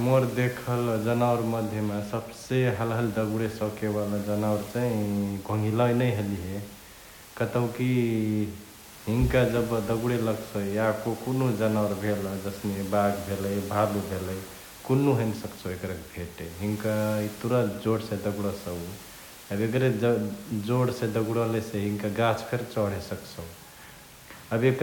मोर देखल जनावर मध्यमा सबसे हलाहाली दगुडे सकेवाला जनावर चैं घोंघिलावा नै हलिहे । कतौकी हिन्का जब दगुडे लगसै याको कुन्हु जनावर भेल जसने बाघ भेलई, भालु भेलई कुन्हु हैने सकसौ एकरके भेटे । हिन्का एतुरा जोड से दगुड्सउ ,एबे एगेरे जोड से दगुडलेसे हिन्का गाछ फेरी चढे सकसौ । एबे